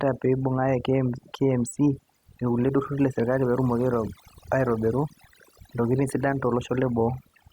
peibung'are KMC irkulie tururi lee sirkali petumoki aitobiru ntokiting' sidan too losho lee boo